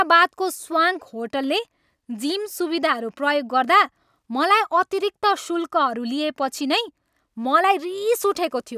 हैदराबादको स्वाङ्क होटलले जिम सुविधाहरू प्रयोग गर्दा मलाई अतिरिक्त शूल्कहरू लिएपछि नै मलाई रिस उठेको थियो।